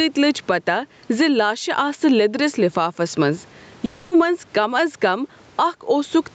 سۭتۍ لٔج پتہ زِ لاشہٕ آسہٕ لیٚدرِس لپھافس منٛز، منٛز کم از کم اکھ اوسُکھ